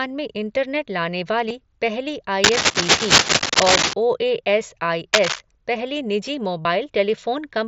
में इंटरनेट लाने वाली पहली आई एस पी थी और O A S I S पहली निजी मोबाइल टेलीफोन